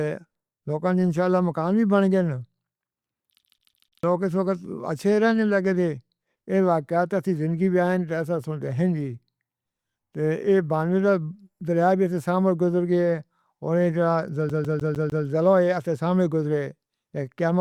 لوک سبھا میں کم ہی بازار۔ لوگ اچھے رہنے لگے تھے۔ ایواکو آتی تھی، زندگی بیان کی پہلی تیری بانڈھ رہا ہے۔ سامراج گزر کے ہو رہا ہے۔ اتھوا سامراج گزرے کال میں